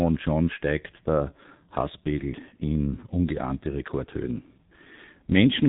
und schon steigt der Hasspegel in ungeahnte Rekordhöhen. Menschen